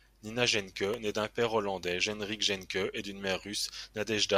Nina Genke naît d'un père hollandais, Genrikh Genke, et d'une mère russe, Nadejda